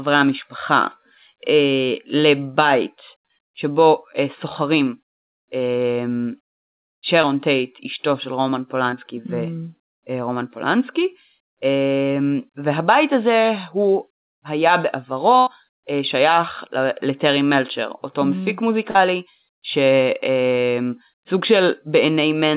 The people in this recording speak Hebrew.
המשפחה uh, לבית שבו uh, סוחרים uh, שרון טייט, אשתו של רומן פולנסקי ורומן mm. אה, פולנסקי. אמ, והבית הזה הוא היה בעברו אה, שייך לטרי מלצ'ר, אותו mm. מפיק מוזיקלי, שסוג אמ, של בעיני